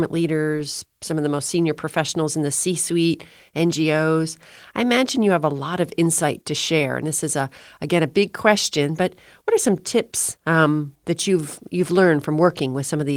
leaders, some of the most senior professionals in the C-suite, NGOs. I imagine you have a lot of insight to share, and this is a again a big question. But what are some tips um, that you've you've learned from working with some of